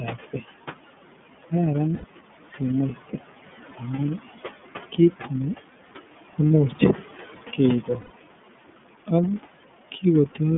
ab kee, kararan simoit amuun kiit neimuch geiboot ak kigotoret